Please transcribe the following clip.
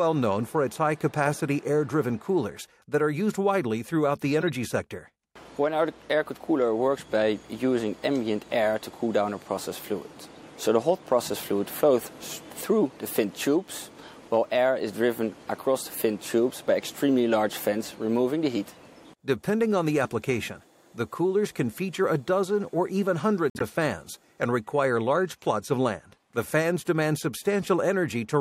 well known for its high capacity air driven coolers that are used widely throughout the energy sector. When our air-cooled cooler works by using ambient air to cool down a process fluid. So the hot process fluid flows through the fin tubes, while air is driven across the fin tubes by extremely large fans removing the heat. Depending on the application, the coolers can feature a dozen or even hundreds of fans and require large plots of land. The fans demand substantial energy to